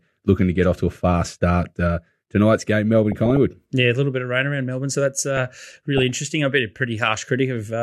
looking to get off to a fast start uh, tonight's game, Melbourne Collingwood yeah, a little bit of rain around Melbourne, so that's uh, really interesting. I've been a pretty harsh critic of uh,